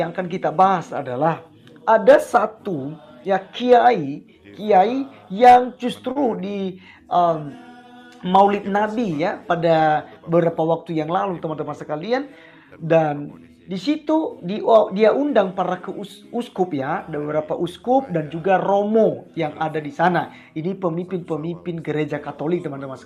yang akan kita bahas adalah ada satu ya kiai kiai yang justru di um, Maulid Nabi ya pada beberapa waktu yang lalu teman-teman sekalian dan di situ oh, dia undang para uskup ya, beberapa uskup dan juga romo yang ada di sana. Ini pemimpin-pemimpin gereja Katolik teman-teman